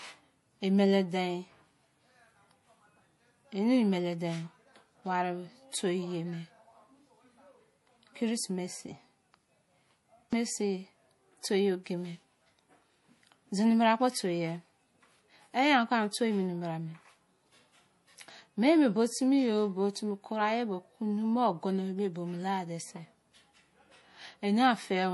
emele dein oni emele dein ware toi ye me krisimisi toi to oge me, zene bra kon tor ya e! Ekan toi mene bra me me, me bo timi yo kurai me kunu mu me agono wei bome lade se, ena fe